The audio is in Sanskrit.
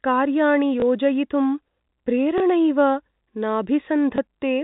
कार्याणि योजयितुं प्रेरणैव नाभिसन्धत्ते